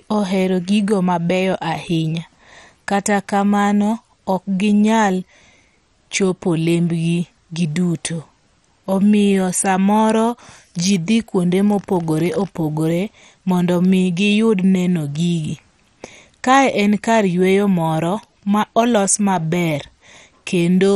ohero gigo mabeyo ahinya. Kata kamano ok ginyal chopo lembgi gi duto. Omiyo samoro ji dhi kuonde mopogore opogore mondo mi giyud neno gigi. Kae en kar yweyo moro ma olos maber. Kendo